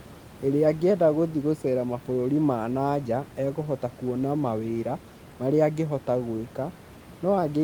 ĩrĩa agenda gũcera maburũri ma nanja, ĩkohota kuona mawera, marĩa agĩhota gwĩka, no